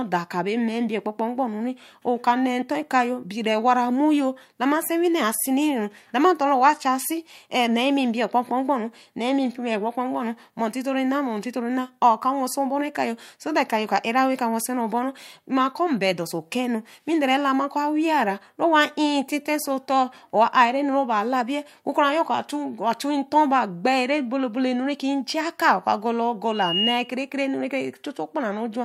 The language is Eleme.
dọ akaa be mee mbie okpon okpon ọgbõru ri eka nẹẹ ntõ ẹkayo bira ẹwara mnu yo lora nsiwinẹ yo aseni riror damãa ntõ rọ wa cha si ehn nsi mi mbie okpɔ̃ okpõ ogbọna nei me mbie okpon okpon ogõrõ mo ntito ri nna i mo ntoh ri nnai ọka wẽ ọbo ɛkayo se dat ekayo ka era we ka we sẽ re oboru mma kọ mbẹẹ do oso ọkẽ wi dèré elara oru awiyara rọ wa ii ntite osọ otõõ ọwa ai ro enu re ọbaa elbi'je kũkũrã owa owii nto baa gbei re ebolõ ebulo enu ri nje akaa ọka gọlai jụ nei ekere kere enu re chuchu okpi rãru